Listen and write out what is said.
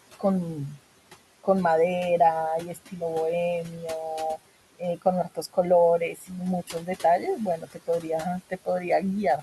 con con madera y estilo bohemio, eh, con hartos colores y muchos detalles, bueno, te podría, te podría guiar